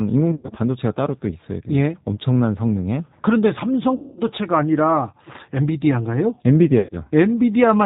인공지능 반도체가 따로 또 있어야 돼요. 예. 엄청난 성능에. 그런데 삼성 반도체가 아니라 엔비디아인가요? 엔비디아죠. 엔비디아만